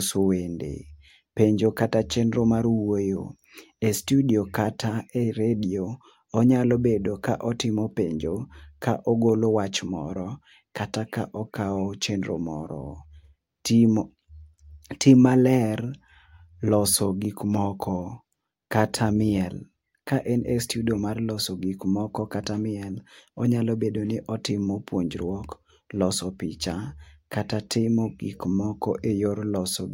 loso wende. Penjo kata chenro mar wuoyo e studio kata e radio, onyalo bedo ka otimo penjo jka ogiolonwach moro kata ka okawo chenro moro. timo tim ma ler, loso gik moko katra miel. Ka en e studio mar loso gik moko kata miel, onyalo bedo ni otimo puonjruok, loso picha kata timo gik moko e yor loso